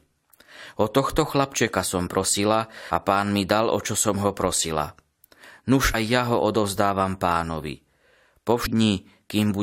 O tohto chlapčeka som prosila a pán mi dal, o čo som ho prosila. Nuž aj ja ho odovzdávam pánovi. Po dni, kým